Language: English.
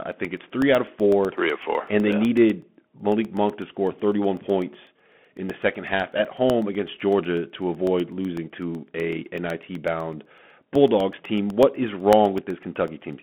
I think it's three out of four, three of four, and they yeah. needed Malik Monk to score 31 points in the second half at home against Georgia to avoid losing to a NIT bound Bulldogs team. What is wrong with this Kentucky team to